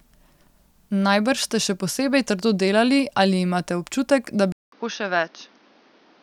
Najbrž ste še posebej trdo delali ali imate občutek, da bi lahko še več?